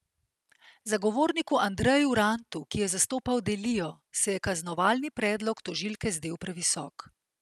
Zagovorniku Andreju Rantu, ki je zastopal Delijo, se je kaznovalni predlog tožilke zdel previsok.